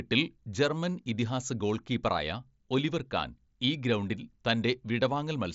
German ഇതിഹാസ ഗോൾകീപ്പറായ Oliver Kahn, ഈ ഗ്രൗണ്ടിൽ തൻ്റെ വിടവാങ്ങൽ